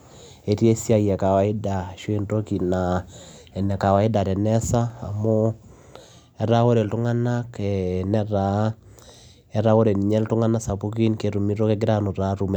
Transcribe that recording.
etaa esiai e kawaida ashu entoki naa ene kawaida teneasa amu etaa kore iltung'anak ee netaa etaa kore ninye iltung'ana sapukin ketumito kegira aanuta aatum